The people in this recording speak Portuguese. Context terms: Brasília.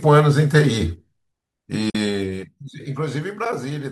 anos em TI, e, inclusive em Brasília